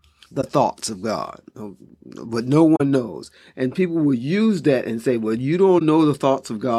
the thoughts of God, but no one knows. And people will use that and say, well, you don't know the thoughts of God